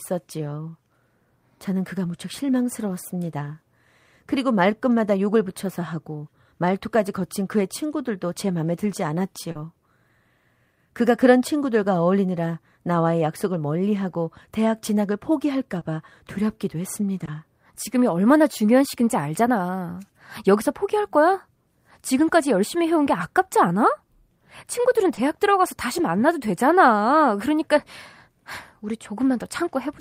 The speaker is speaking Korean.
있었지요. 저는 그가 무척 실망스러웠습니다. 그리고 말끝마다 욕을 붙여서 하고 말투까지 거친 그의 친구들도 제 마음에 들지 않았지요. 그가 그런 친구들과 어울리느라 나와의 약속을 멀리하고 대학 진학을 포기할까봐 두렵기도 했습니다. 지금이 얼마나 중요한 시기인지 알잖아. 여기서 포기할 거야? 지금까지 열심히 해온 게 아깝지 않아? 친구들은 대학 들어가서 다시 만나도 되잖아. 그러니까 우리 조금만 더 참고